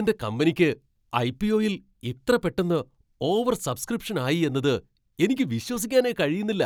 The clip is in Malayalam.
കമ്പനിക്ക് ഐ.പി.ഒ.യിൽ ഇത്ര പെട്ടെന്ന് ഓവർസബ്സ്ക്രിപ്ഷൻ ആയി എന്നത് എനിക്ക് വിശ്വസിക്കാനേ കഴിയുന്നില്ല.